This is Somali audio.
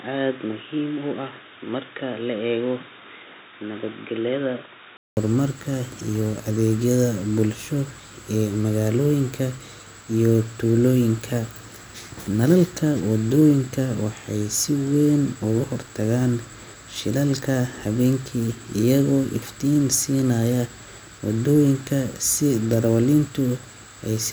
aad muhiim u ah marka la eego nabadgelyada, horumarka iyo adeegyada bulsho ee magaalooyinka iyo tuulooyinka. Nalalka wadooyinka waxay si weyn uga hortagaan shilalka habeenkii, iyagoo iftiin siinaya waddooyinka si darawaliintu ay si